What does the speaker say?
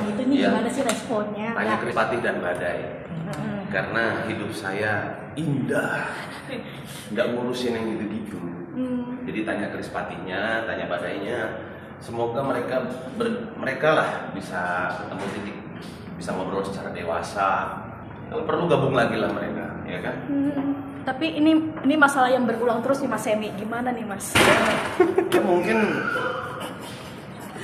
ya, itu nih ya. gimana sih responnya? Tanya Kris Patih dan Badai. Hmm. Karena hidup saya indah, nggak ngurusin yang gitu-gitu. Hmm. Jadi tanya Kris tanya Badainya. Semoga mereka ber, mereka lah bisa ketemu titik, bisa ngobrol secara dewasa. Kalau perlu gabung lagi lah mereka, ya kan? Hmm. Tapi ini ini masalah yang berulang terus nih Mas Semi. Gimana nih Mas? ya mungkin